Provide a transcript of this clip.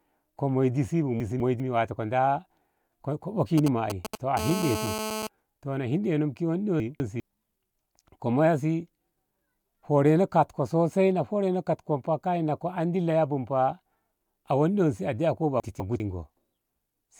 Koh moidi si bu moidi si wato ko ɓokini ma'i toh a hindu ti toh hinde no ki wonde wonse ko moya si hore no katko sosai na hore no katko ko an leyan bu fa a gutti ti ngo